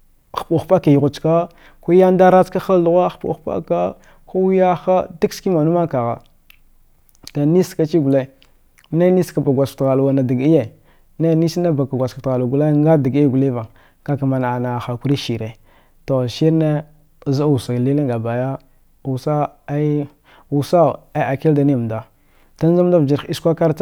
hapuka hapuka yugha cka ku yandari cka halduwe ka hapuki hapuka, kowe, ko yaha kaha da nise cka gwal, nayi nice gma pka gwazgeffe hye, na dga iyi, na pka gwazgeffe halwa a dga iyiva, ka m mana hakuri da sire. To shine zida ussa lilinge gaba daya, ussa ai ai wusa ai akle da ninda tunda ze vjire hdiskwe karkar